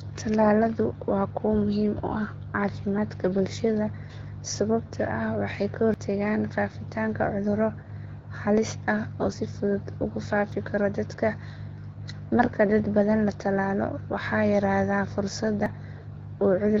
Tallaladu waa kuwo muhiim u ah caafimaadka bulshada sababtoo ah waxay ka hortagaan faafitaanka cudurro halis ah oo si fudud ugu faafi kara dadka. Marka dad badan la tallaalo, waxaa yaraada fursadda uu cudurku